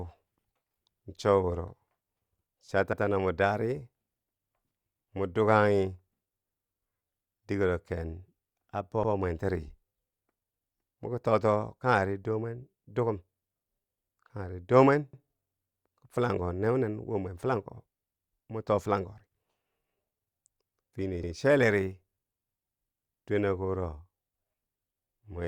co wuro cha tano mo daari mo dukanghi digero ken a bomwen tiri, mo ki toto kangheri doomwen dukum. khangheri doomwen filangko neunen wommwen filangko mo too filangko. fini cheliri dweneko wuro, ma